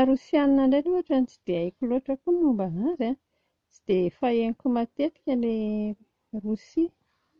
rosiana indray aloha ohatran'ny tsy dia haiko loatra koa ny momba an'azy a, tsy dia fahenoko matetika koa ilay rosia